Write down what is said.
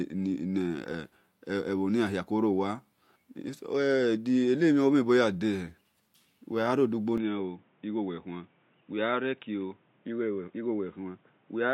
ebhoni yankhi korowa uwe gha rugbo igho uwe khuan uwe gha reki igho uwe khuan uwe